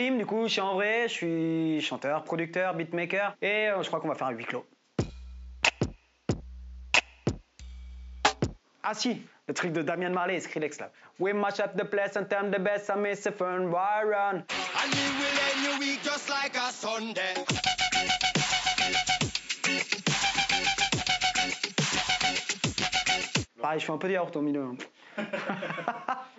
du coup, je suis en vrai, je suis chanteur, producteur, beatmaker et euh, je crois qu'on va faire un huis clos. Ah si, le truc de Damien Marley écrit Skrillex là. We mash up the place and turn the best, I fun Pareil, je fais un peu yaourt au milieu. Hein.